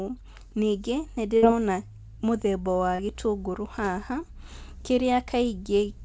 Ningĩ nĩ ndĩrona mũthemba wa gĩtũngũrũ haha kĩrĩa kaingĩ